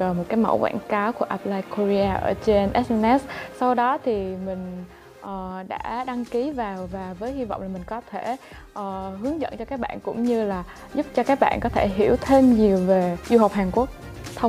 uh, một cái mẫu quảng cáo của Apply Korea ở trên SNS. Sau đó thì mình uh, đã đăng ký vào và với hy vọng là mình có thể uh, hướng dẫn cho các bạn cũng như là giúp cho các bạn có thể hiểu thêm nhiều về du học Hàn Quốc thông